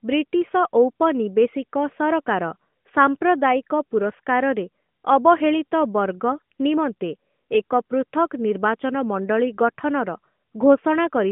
British ଔପନିବେଶିକ ସରକାର ସାମ୍ପ୍ରଦାୟିକ ପୁରସ୍କାରରେ 'ଅବହେଳିତ ବର୍ଗ' ନିମନ୍ତେ ଏକ ପୃଥକ୍‌ ନିର୍ବାଚନ ମଣ୍ଡଳୀ ଗଠନର ଘୋଷଣା